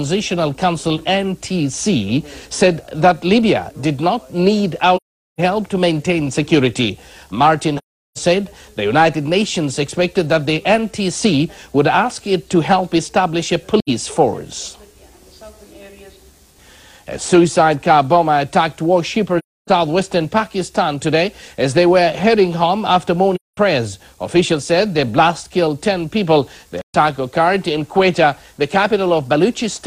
Transitional Council, NTC, said that Libya did not need outside help to maintain security. Martin, said the United Nations expected that the NTC would ask it to help establish a police force. A suicide car bomber attacked worshippers southwestern Pakistan today as they were heading home after morning prayers. Officials said the blast killed 10 people. The attack occurred in Quetta, the capital of Balochistan